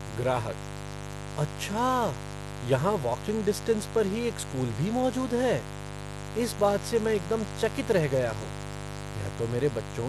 ग्राहकः "अच्छा? यहाँ वाकिंग डिस्टेन्स पर ही एक स्कूल भी मौजूद है? इस बात से मैं एकदम चकित रह गया हूँ। यह तो मेरे बच्चों